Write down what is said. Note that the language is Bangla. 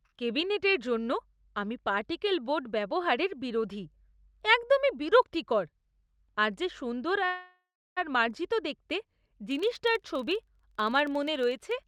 ক্যাবিনেটের জন্য আমি পার্টিকল বোর্ড ব্যবহারের বিরোধী। একদমই বিরক্তিকর, আর যে সুন্দর আর মার্জিত দেখতে জিনিসটার ছবি আমার মনে রয়েছে সেটার সাথেও